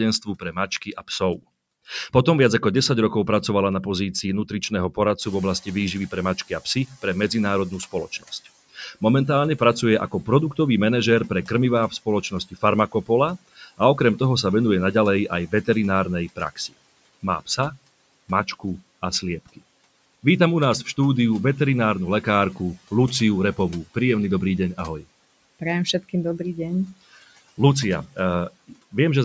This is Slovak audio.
poradenstvu pre mačky a psov. Potom viac ako 10 rokov pracovala na pozícii nutričného poradcu v oblasti výživy pre mačky a psy pre medzinárodnú spoločnosť. Momentálne pracuje ako produktový manažér pre krmivá v spoločnosti Farmakopola a okrem toho sa venuje naďalej aj veterinárnej praxi. Má psa, mačku a sliepky. Vítam u nás v štúdiu veterinárnu lekárku Luciu Repovú. Príjemný dobrý deň, ahoj. Prajem všetkým dobrý deň. Lucia, uh, viem, že